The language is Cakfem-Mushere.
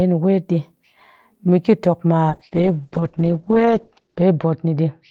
ni wet ɗi, mɨ ki tokmap pe mbot ni wet pe mbot ni ɗi.